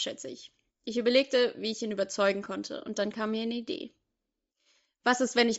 abschätzig. Ich überlegte, wie ich ihn überzeugen konnte, und dann kam mir eine Idee. Was ist, wenn ich